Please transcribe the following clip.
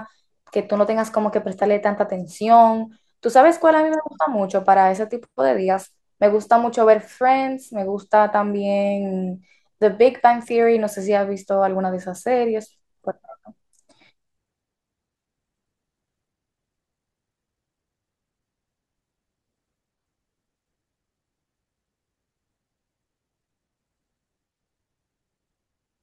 que tú no tengas como que prestarle tanta atención. ¿Tú sabes cuál a mí me gusta mucho para ese tipo de días? Me gusta mucho ver Friends, me gusta también The Big Bang Theory, no sé si has visto alguna de esas series. Bueno,